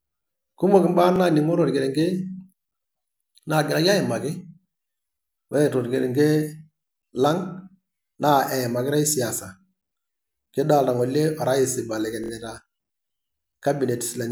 kumok mbaa naningo tolkerenke nagirai aimaki woore tolkerenke lang naa eimakitaki siasa kidolta ngole orais ibelekenyita cabinet